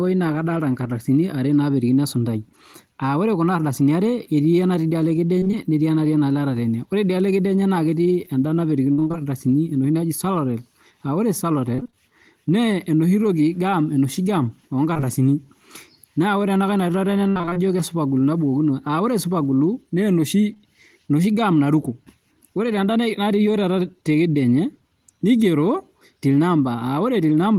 naa kadolita nkardasini are napetokino esuntai ore Kuna ardasini are etii enitii enaloo ekeduanye netii enatii tatene ore ediolo ekeduanye netii enoshi napetokino sorale aa ore soarale naa enoshi gum onkardasini naa ore ena natii tatene naa kajo super glue napetokino aa ore super glue naa enoshi gum naruko ore tedaa natii iyiok tekedianye nigero till number aa ore till